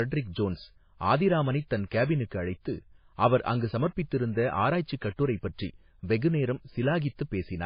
Frederick Jones ஆதிராமனைத் தன் கேபினுக்கு அழைத்து அவர் அங்கு சமர்ப்பித்திருந்த ஆராய்ச்சிக் கட்டுரை பற்றி வெகுநேரம் சிலாகித்துப் பேசினார்.